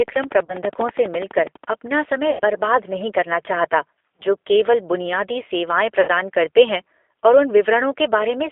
कार्यक्रम प्रबंधकों से मिलकर अपना समय बर्बाद नहीं करना चाहता जो केवल बुनियादी सेवाएँ प्रदान करते हैं और उन विवरणों के बारे में